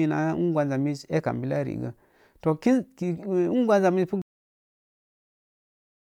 naa urgwanza mii ee kan ksm bills ee rigə, ungwan za nini pu,